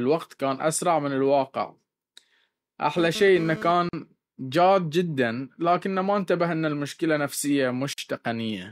بالوقت كان أسرع من الواقع! أحلى شي إنه كان جاد جداً، لكنه ما انتبه إن المشكلة نفسية مش تقنية.